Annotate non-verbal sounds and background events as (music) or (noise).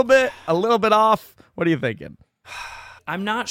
bit? A little bit off? What are you thinking? (sighs) I'm not